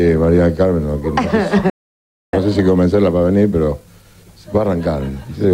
María Carmen, no, sé, si convencerla para venir, pero va a arrancar. Y yo digo,